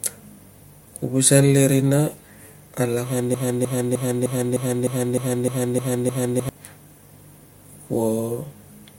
Ku pasal le rina alak ane kuo